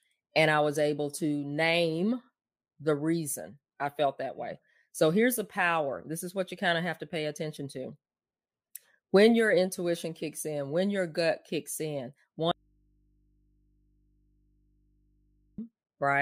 and I was able to name the reason I felt that way. So here's the power. This is what you kind of have to pay attention to. When your intuition kicks in, when your gut kicks in, one,